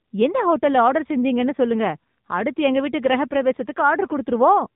எந்த ஹோட்டல்ல ஆர்டர் செஞ்சீங்கன்னு சொல்லுங்க, அடுத்து எங்க வீட்டு கிரகப் பிரவேசத்துக்கு ஆர்டர் குடுத்துடுவோம்.